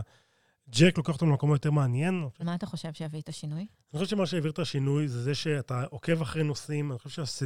ג'ק לוקח אותם למקום היותר מעניין. מה אתה חושב שיביא את השינוי? אני חושב שמה שהעביר את השינוי זה זה שאתה עוקב אחרי נושאים, אני חושב שהסינון